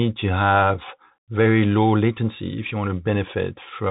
need to have very low latency if you want to benefit from